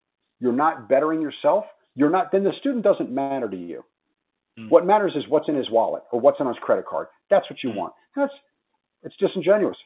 You're not bettering yourself. You're not. Then the student doesn't matter to you. Mm. What matters is what's in his wallet or what's on his credit card. That's what you mm. want. And that's it's disingenuous